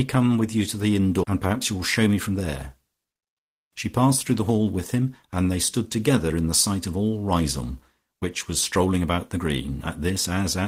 come with you to the inn door, and perhaps you'll show me from there." She passed through the hall with him, and they stood together in the sight of all Riseholme, which was strolling about the green, at this as at